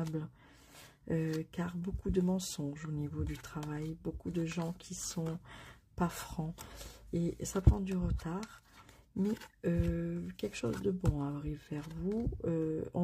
Euh, car beaucoup de mensonges au niveau du travail, beaucoup de gens qui sont pas francs, et ça prend du retard, mais euh, quelque chose de bon arrive vers vous. Euh, on